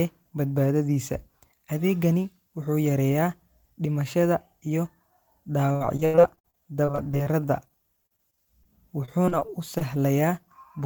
badbaadadiisa. Adeegani wuxuu yareeyaa dhimashada iyo dhaawacyada daba dheeraada, wuxuuna u sahlayaa